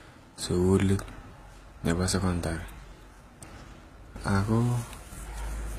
sukulit nebo sekondari ako